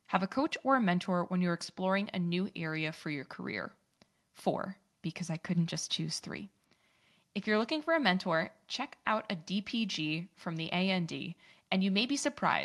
have a coach or a mentor when you're exploring a new area for your career. Four, because I couldn't just choose three. If you're looking for a mentor, check out a DPG from the AND, and you may be surprised